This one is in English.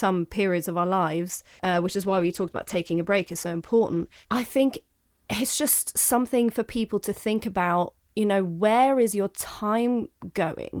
some periods of our lives, uh, which is why we talked about taking a break is so important. I think it's just something for people to think about. You know, where is your time going?